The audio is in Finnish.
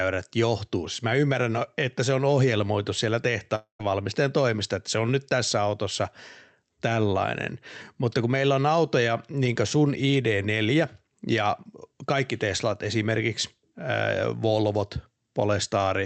johtuu. Siis mä ymmärrän, että se on ohjelmoitu siellä tehtaalla valmistajan toimista, että se on nyt tässä autossa tällainen. Mutta kun meillä on autoja, niin kuin sun ID4 ja kaikki Teslat esimerkiksi, äh, Volvot, Polestarit,